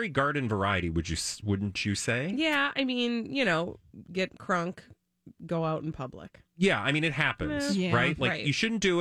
garden variety. Would you? Wouldn't you say? Yeah, I mean, you know, get crunk, go out in public. Yeah, I mean it happens, yeah, right? Like right. you shouldn't do